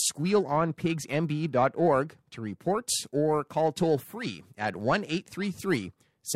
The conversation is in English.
squealonpigsmb.org to report or call toll free at 1 833